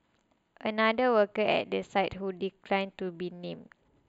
another worker at the site who declined to be named